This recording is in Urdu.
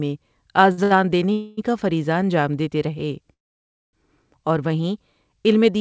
میں اذان دینے کا فریضہ انجام دیتے رھے اور وہیں علم